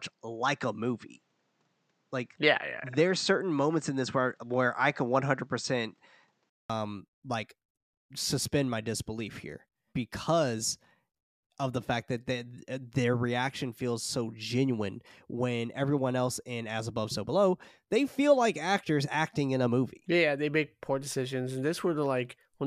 like a movie. Like yeah, yeah. There's certain moments in this where where I can 100% um like suspend my disbelief here because of the fact that they, their reaction feels so genuine when everyone else in As Above So Below they feel like actors acting in a movie. Yeah, they make poor decisions, and this where they're like when